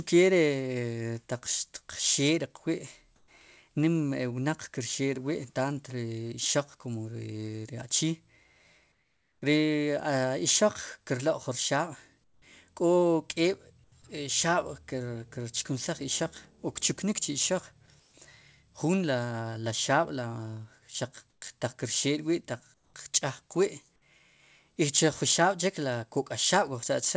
ke taq tiq xee'ri wi' nim wnaq kirxee'rwi' tant ri ixoq kom ri achii ri a ixoq kirloq'jun rxaab' k'o k'eeb' xaab' kirchkunsaj ri ixoq wu kchuknik chu ixoq jun la xaab'ataq kicxee'rwi' qch'aj qwi' i che jun xaab' chik la kok'axaab' kuj cha'chee